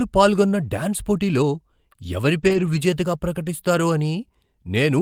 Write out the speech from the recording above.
పాల్గొన్న డాన్స్ పోటీలో ఎవరి పేరు విజేతగా ప్రకటిస్తారో అని నేను